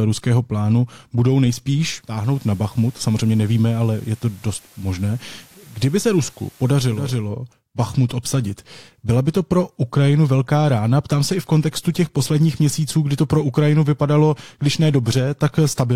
ruského plánu, budou nejspíš táhnout na Bachmut, samozřejmě nevíme, ale je to dost možné. Kdyby se Rusku podařilo Bachmut obsadit. Byla by to pro Ukrajinu velká rána? Ptám se i v kontextu těch posledních měsíců, kdy to pro Ukrajinu vypadalo, když ne dobře, tak stabilně.